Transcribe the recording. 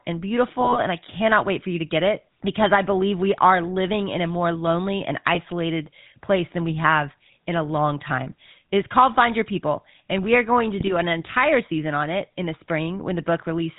and beautiful. And I cannot wait for you to get it because I believe we are living in a more lonely and isolated place than we have in a long time. It is called Find Your People, and we are going to do an entire season on it in the spring when the book releases.